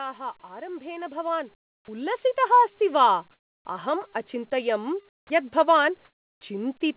आरम्भेन भवान् उल्लसितः अस्ति वा? अहम् अचिन्तयं यत् भवान् चिन्तितः